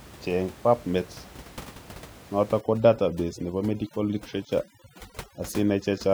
Cheng' pubmed notok ko database nebo medical literature asinai chechang'